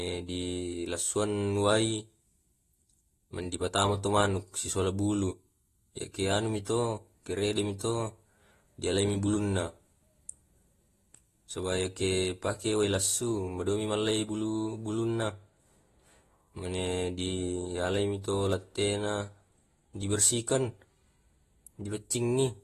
dinasuang wai man di patama to manuk si swala bulu. Yake anu mi to kiredeni to dialemi buluna. Supaya ke pake waela su wadomi male bulu buluna mane dialaini to lattena dibersihakan, dipaccingi,